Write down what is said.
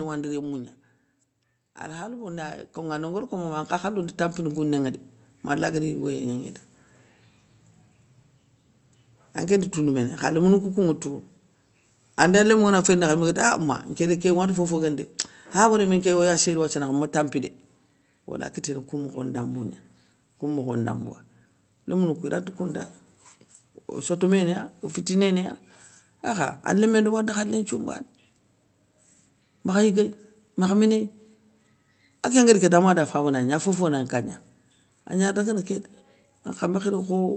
wandi rémou gna. alkhalbou ndé konŋano nguér ko mokhobé, ankha khalou nti tampini gounéŋa dé, mala guér yir wayé gnaŋida. Anké nte tounou méné, kha lémounou koukou ŋa tou, anda lémou ngana féyindi khadi, mi guéti a mah nké dé ké matou fofo guéni dé, khawré mi nké woyassiyé do wathia nakha ma tampi dé, wala a kiténé kou mokho ndambou gna, kou mokho ndambou wa. Lémounou iranti koun nda o sotomé na, o fitinéya, akha a lémé ndo wandi khalé nthiou mbana, makha yiguéy, makha minéy, aké nga ri kéta ama da faba na gna a fofo na nka gna agnani raga na kéta, ankha makhi raga kho